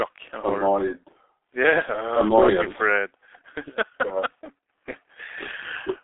shock and horror. Annoyed. Yeah, Annoyed. annoyance.